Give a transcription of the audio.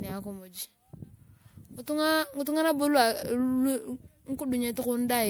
ngitunga nabo lu ngikidunyet kon dae